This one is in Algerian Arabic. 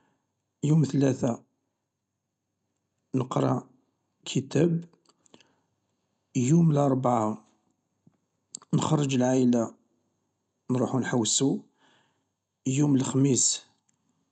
يوم الثلاثا نقرا كتاب، يوم لربعا نخرج العايلة نروحو نحوسو، يوم الخميس